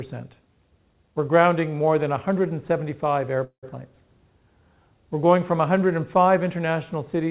We're grounding more than 175 airplanes. We're going from 105 international cities